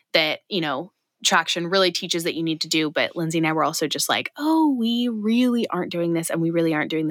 that, you know, traction really teaches that you need to do but lindsey and i were also just like oh we really aren't doing this and we really aren't doing